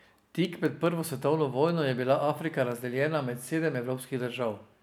Tik pred prvo svetovno vojno je bila Afrika razdeljena med sedem evropskih držav.